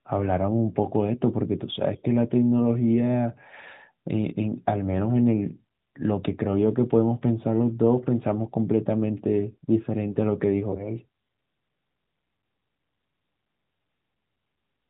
habláramos un poco de esto porque tú sabes que la tecnología, en, en- al menos en el, lo que creo yo que podemos pensar los dos, pensamos completamente diferente a lo que dijo él.